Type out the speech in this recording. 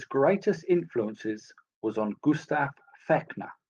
greatest influences was on Gustav Fechner.